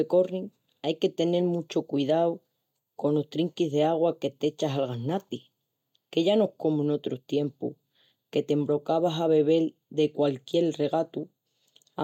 corrin ai que tenel muchu cudiau conos trinquis d’agua que t’echas al gasnati, que ya no es comu en otrus tiempus que te embrocavas a bebel de qualquiel regatu o